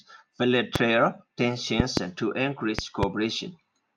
bilateral tensions and to encourage cooperation.